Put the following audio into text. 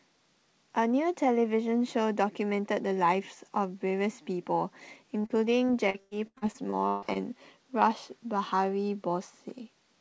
a new television show documented the lives of various people including Jacki Passmore and Rash Behari Bose